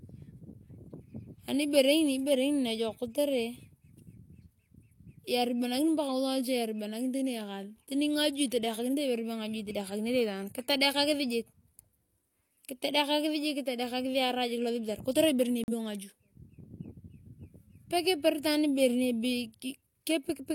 Ibere ngini nejok kotere iaribikini tani ekaas tani ngaju itedekakinete itaan yaara losibitar kotere ibere be ngaju pe kepe